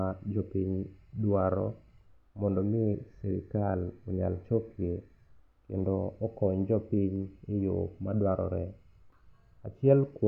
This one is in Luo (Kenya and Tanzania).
jopiny dwaro mondo omi sirikal onyal chopgi kendo okony jopiny e yo madwarore. Achiel